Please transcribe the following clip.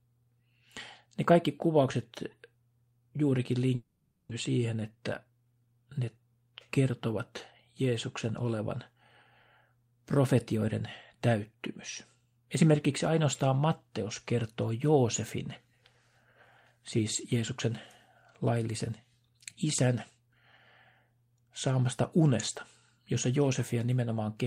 Ne kaikki kuvaukset juurikin linkittyy siihen, että ne kertovat Jeesuksen olevan profetioiden täyttymys. Esimerkiksi ainoastaan Matteus kertoo Joosefin, siis Jeesuksen laillisen isän, saamasta unesta, jossa Joosefia nimenomaan